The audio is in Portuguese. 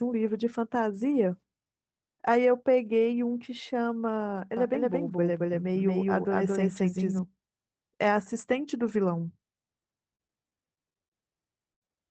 um livro de fantasia. Aí eu peguei um que chama. Ele é bem bobo, ele é meio adolescentezinho. É assistente do vilão.